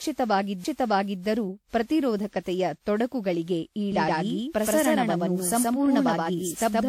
ಸುರಕ್ಷಿತವಾಗಿದ್ದರೂ, ಪ್ರತಿರೋಧಕತೆಯ ತೊಡಕುಗಳಿಗೆ ಈಡಾಗಿ ಪ್ರಸರಣವನ್ನು ಸಂಪೂರ್ಣವಾಗಿ ಸ್ತಬ್ಧಗೊಳಿಸಲಿಲ್ಲ.